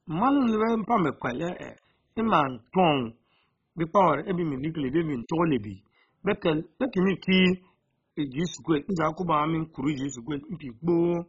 momlenu Cempam bekul enh Emma tuong bekpa-nwer abie riekeletie abee ntuole lee bee bekel bekke miekie Ejie Esukuel. nidzang akubo ayami nkuorr eets Ejie Esukuel mpi kpoooo